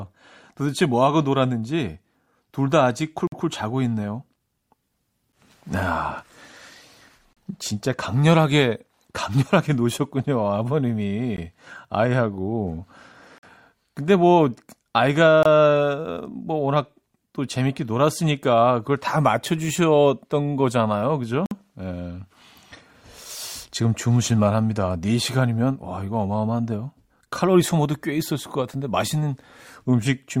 도대체 뭐하고 놀았는지 둘 다 아직 쿨쿨 자고 있네요. 아, 진짜 강렬하게, 강렬하게 노셨군요. 아버님이. 아이하고. 근데 뭐, 아이가 뭐 워낙 또 재밌게 놀았으니까 그걸 다 맞춰주셨던 거잖아요. 그죠? 예. 지금 주무실만 합니다. 4시간이면, 와, 이거 어마어마한데요. 칼로리 소모도 꽤 있었을 것 같은데 맛있는 음식